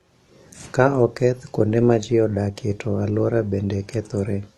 Ka oketh kuonde ma ji odakie, to alwora bende kethore.